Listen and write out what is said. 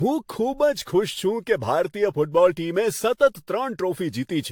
હું ખૂબ જ ખુશ છું કે ભારતીય ફૂટબોલ ટીમે સતત ત્રણ ટ્રોફી જીતી